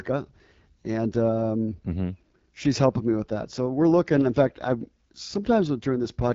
Eureka, and um, mm-hmm. she's helping me with that. So we're looking. In fact, I sometimes during this